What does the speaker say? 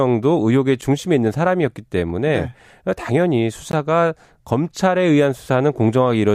의혹의 중심에 있는 사람이었기 때문에 네. 당연히 수사가 검찰에 의한 수사는 공정하게